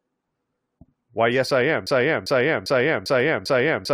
Why, yes, I am.